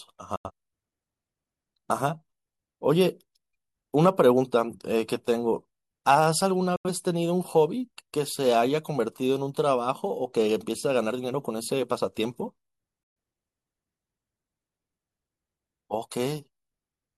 Ajá. Ajá. Oye, una pregunta eh, que tengo. ¿Has alguna vez tenido un hobby que se haya convertido en un trabajo o que empieces a ganar dinero con ese pasatiempo? Ok,